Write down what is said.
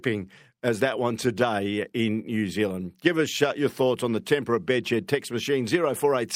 as that one today in New Zealand. Give us uh, your thoughts on the Tempera bedshed text machine 0487